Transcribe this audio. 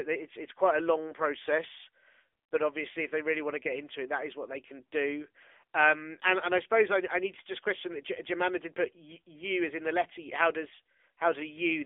It's it's quite a long process, but obviously if they really want to get into it, that is what they can do. Um, and and I suppose I, I need to just question that J- did put you as in the letter. How does how do you